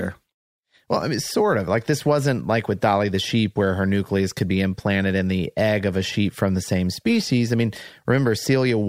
her? Well, I mean, sort of. Like this wasn't like with Dolly the sheep, where her nucleus could be implanted in the egg of a sheep from the same species. I mean, remember Celia